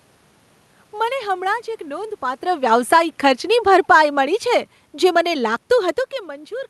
મને હમણાં જ એક નોંધપાત્ર વ્યવસાયિક ખર્ચની ભરપાઈ મળી છે, જે મને લાગતું હતું કે મંજૂર